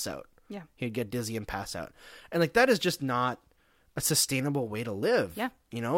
out. Yeah. He'd get dizzy and pass out. And like that is just not a sustainable way to live. Yeah. You